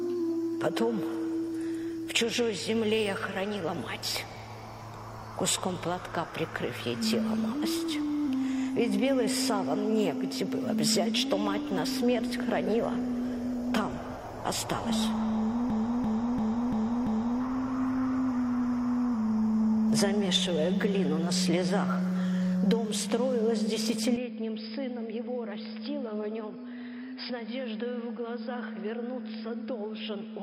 Потом в чужой земле я хранила мать, куском платка, прикрыв ей тело малость. Ведь белый саван негде было взять, что мать на смерть хранила. Там осталось. Замешивая глину на слезах, дом строила с десятилетним сыном, его растила в нем. С надеждой в глазах вернуться должен он домой